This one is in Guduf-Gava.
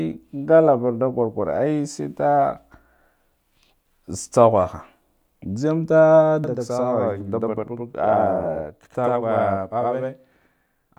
nga labarda kawakwa ai seta shh tsaghana jhiyeem duksaha da barbuk ahh kitakwe ɓaɓe